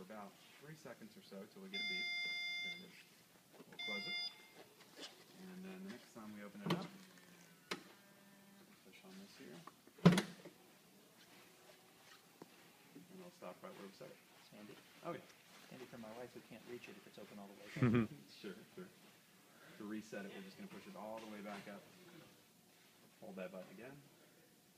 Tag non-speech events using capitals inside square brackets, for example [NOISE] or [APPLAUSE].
about three seconds or so till we get a beep. There it is. We'll close it. And then the next time we open it up, push on this here. And it'll stop right where we set it. Sandy? Oh, yeah. Sandy, for my wife, we can't reach it if it's open all the way. [LAUGHS] sure, sure. To reset it, we're just going to push it all the way back up. Hold that button again.